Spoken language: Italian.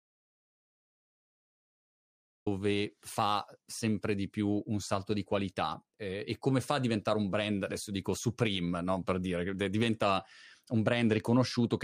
dove fa sempre di più un salto di qualità? Eh, e come fa a diventare un brand, adesso dico Supreme, no? per dire, che diventa un brand riconosciuto che